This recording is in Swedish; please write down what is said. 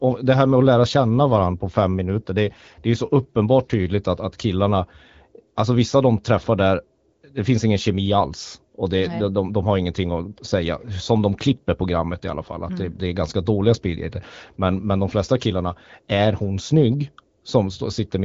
här, det här med att lära känna varandra på fem minuter, det, det är så uppenbart tydligt att, att killarna, alltså vissa de träffar där, det finns ingen kemi alls. Och det, de, de, de, har ingenting att säga, som de klipper programmet i alla fall, att mm. det, det, är ganska dåliga speedgater. Men, men de flesta killarna, är hon snygg som sitter